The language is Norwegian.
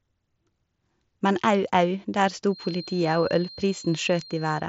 Men au, au , der sto politiet, og ølprisen skjøt i været.